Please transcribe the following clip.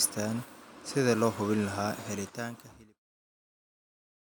geystaan ??sidii loo hubin lahaa helitaanka hilibka ee suuqa gudaha.